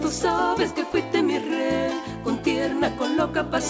tú sabes que fuiste mi rey, con tierna, con loca